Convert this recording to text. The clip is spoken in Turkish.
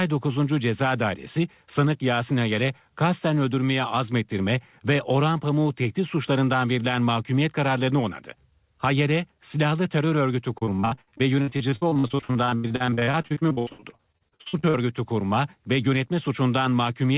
9. Ceza Dairesi sanık Yasin Ayer'e kasten öldürmeye azmettirme ve Orhan Pamuk'u tehdit suçlarından verilen mahkumiyet kararlarını onadı. Hayer'e silahlı terör örgütü kurma ve yöneticisi olma suçundan verilen beraat hükmü bozuldu. Suç örgütü kurma ve yönetme suçundan mahkumiyet